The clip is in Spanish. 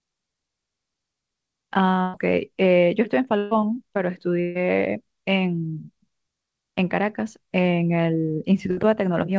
Ah, ok. Eh, yo estoy en Falcón, pero estudié en, en Caracas, en el Instituto de Tecnología